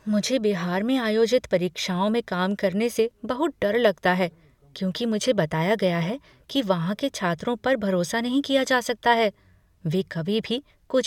मुझे बिहार में आयोजित परीक्षाओं में काम करने से बहुत डर लगता है क्योंकि मुझे बताया गया है कि वहाँ के छात्रों पर भरोसा नहीं किया जा सकता है, वे कभी भी कुछ